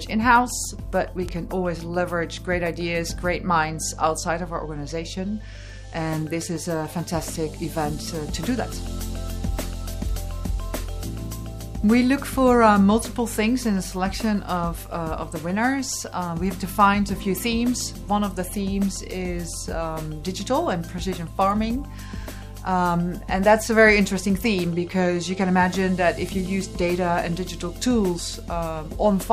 in-house, but we can always leverage great ideas, great minds outside of our organization. And this is a fantastic event uh, to do that. We look for uh, multiple things in the selection of, uh, of the winners. Uh, we've defined a few themes. One of the themes is um, digital and precision farming. Um, and that's a very interesting theme because you can imagine that if you use data and digital tools uh, on